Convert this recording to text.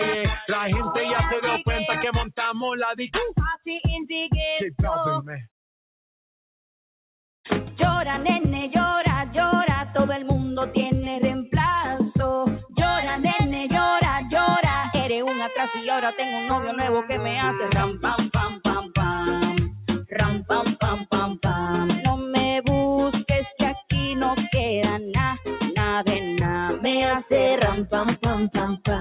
La gente ya se dio cuenta que montamos la disco. Llora, nene, llora, llora. Todo el mundo tiene reemplazo. Llora, nene, llora, llora. Eres un atraso y ahora tengo un novio nuevo que me hace tan ram pam pam pam